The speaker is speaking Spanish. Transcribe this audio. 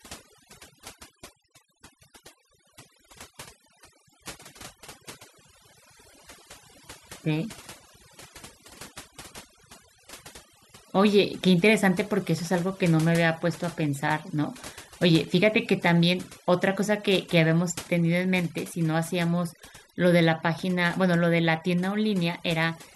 ¿ok? Oye, qué interesante porque eso es algo que no me había puesto a pensar, ¿no? Oye, fíjate que también otra cosa que, que habíamos tenido en mente, si no hacíamos lo de la página, bueno, lo de la tienda en línea era,